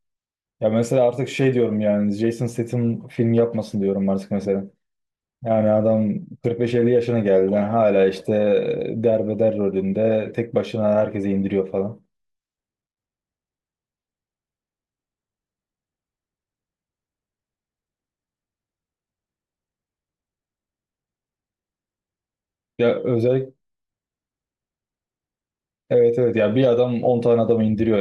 Ya mesela artık şey diyorum yani Jason Statham film yapmasın diyorum artık mesela. Yani adam 45 elli yaşına geldi. Yani hala işte derbeder rolünde tek başına herkese indiriyor falan. Ya özellikle evet evet ya bir adam 10 tane adamı indiriyor